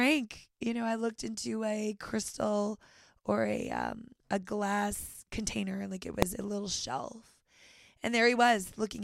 Frank. You know, I looked into a crystal or a um, a glass container, like it was a little shelf. And there he was looking